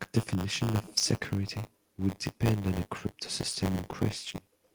definition of security would depend on the cryptosystem in question.